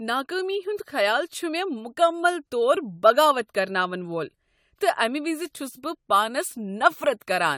ناکٲمی ہند خیال چھ مےٚمکمل طور بغاوت کرناون وول تہٕ امہ وِز چھُس بہ پانس نفرت کران۔